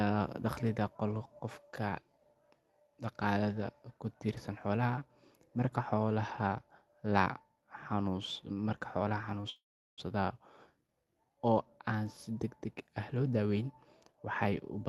dakhliga qofka dhaqaalaha ku tiirsan xoolaha. Marka xoolaha la xanuunsado oo aan si degdeg ah loo daaweyn, waxay u